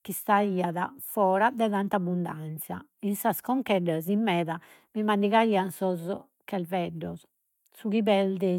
ch'istaiat fora de tanta abbundanzia in sas concheddas, in meda, bi mancaian sos chelveddos. Su chi perdesi